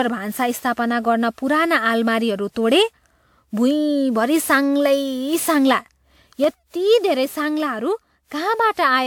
भान्सा स्थापना गर्न पुराना आलमारीहरू तोडे, भुँइभरि साङ्गलै साङ्गला! यति धेरै साङ्गलाहरू कहाँबाट आए